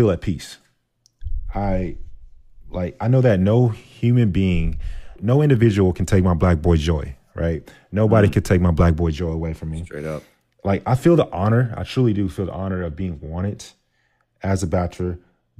at peace. I like I know that no human being, no individual can take my black boy joy, right? Nobody mm-hmm. can take my black boy joy away from me. Straight up. Like I feel the honor, I truly do feel the honor of being wanted as a bachelor.